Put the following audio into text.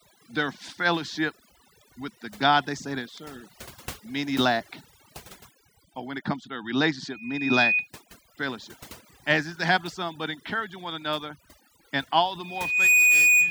their fellowship with the God they say they serve, many lack, or when it comes to their relationship, many lack fellowship. As is the habit of some, but encouraging one another, and all the more faithfully as you